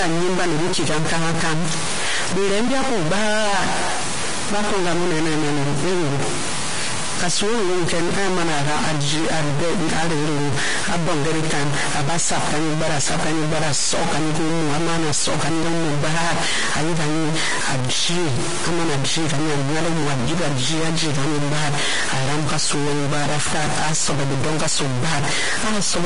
nyin baned Boki kangkang kangkang byire mbi akwu gbad, ba kong gamu eruru, kasu eruru nken, a-man a-ram, a-jyi a-re eruru, a-bong ke dyikan, a-ba sab kanyi gbad a-sab ganyi gbad a-so ganyi ke omu, a man a-so ganyi ke omu gbad, a-yip ganyi a-jyi, a man a-jyi ganyi, a-nwad o mu, a-yip a-jyi, a-jyi ganyi gbad, a-ram kasu eyen, gbad after a-soge bidong kasu gbad, a-soge